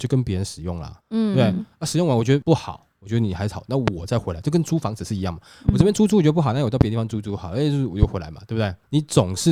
就跟别人使用了，嗯，对。啊，使用完我觉得不好，我觉得你还好，那我再回来，就跟租房子是一样嘛。我这边租租我觉得不好，那我到别地方租租好，哎，我又回来嘛，对不对？你总是